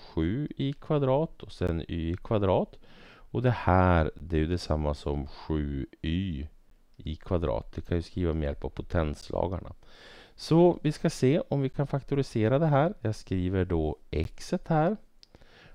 7 i kvadrat och sen y i kvadrat. Och det här, det är ju detsamma som 7y i kvadrat. Det kan ju skriva med hjälp av potenslagarna. Så vi ska se om vi kan faktorisera det här. Jag skriver då x här.